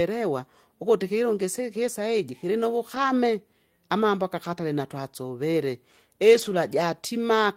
tukwelewa ukuti ikilungi isi kisa iji kilinuvukame, amambo aka katare natwasuvele, isula jatimaka